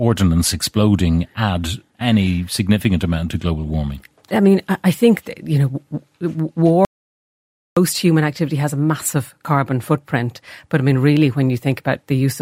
ordnance exploding add any significant amount to global warming? I mean, I think that, you know, war most human activity has a massive carbon footprint. But I mean, really, when you think about the use